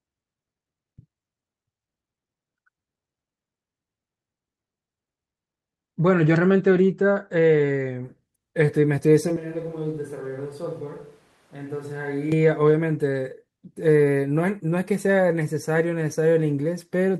Bueno, yo realmente ahorita eh, estoy, me estoy desempeñando como desarrollador de software, entonces ahí obviamente eh, no es, no es que sea necesario, necesario el inglés, pero